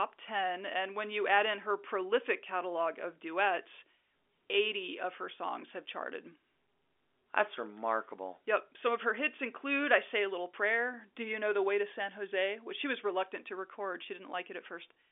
10. And when you add in her prolific catalog of duets, 80 of her songs have charted. That's remarkable. Yep. Some of her hits include I Say a Little Prayer, Do You Know the Way to San Jose, which she was reluctant to record. She didn't like it at first.